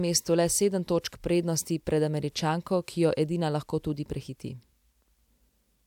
mestu le sedem točk prednosti pred Američanko, ki jo edina lahko tudi prehiti.